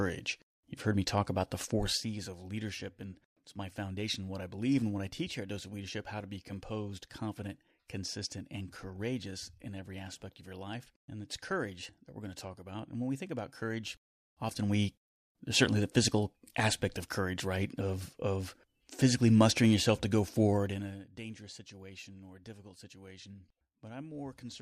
courage. You've heard me talk about the four C's of leadership, and it's my foundation, what I believe, and what I teach here at Dose of Leadership how to be composed, confident, consistent, and courageous in every aspect of your life. And it's courage that we're going to talk about. And when we think about courage, often we, there's certainly the physical aspect of courage, right? Of, of physically mustering yourself to go forward in a dangerous situation or a difficult situation. But I'm more concerned